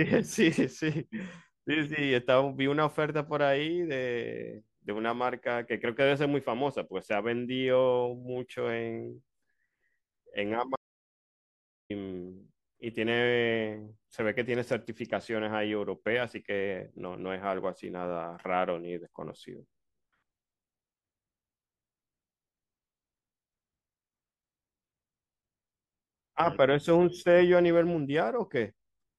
sí, sí. Sí, sí, estaba, vi una oferta por ahí de, de una marca que creo que debe ser muy famosa, pues se ha vendido mucho en, en Amazon y tiene, se ve que tiene certificaciones ahí europeas, así que no, no es algo así nada raro ni desconocido. Ah, Mm. pero eso es un sello a nivel mundial o qué?